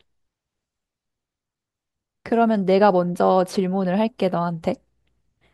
그러면 내가 먼저 질문을 할게, 너한테.